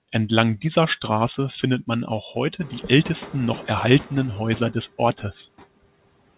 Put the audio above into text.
Entlang dieser Straße findet man auch heute die ältesten noch erhaltenen Häuser des Ortes.